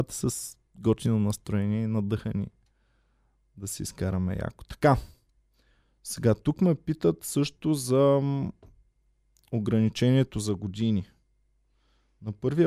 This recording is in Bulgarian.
с готино настроение и надъхани да си изкараме яко. Така, сега тук ме питат също за ограничението за години. На 1